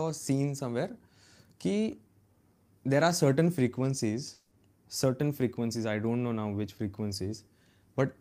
और seen somewhere कि there are certain frequencies certain frequencies I don't know now which frequencies but